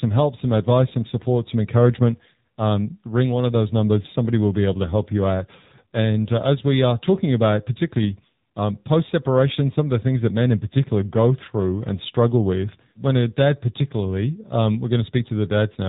some help, some advice, some support, some encouragement, um, ring one of those numbers. Somebody will be able to help you out. And uh, as we are talking about, particularly um, Post separation, some of the things that men in particular go through and struggle with. When a dad, particularly, um, we're going to speak to the dads now